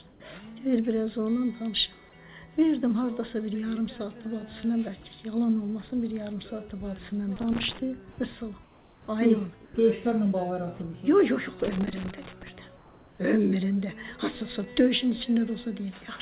Ver, biraz onunla danışım. Verdim hardasa bir yarım saatdə bacısına, bəlkə yalan olmasın, bir yarım saatdə bacısına danışdı. Vəssalam, ayrı olun. Döyüşlərlə bağlı arasınız? Yox, yox, yox, ömründə demirdi. Ömründə. Hatsasa döyüşün içində də olsa deyirdi,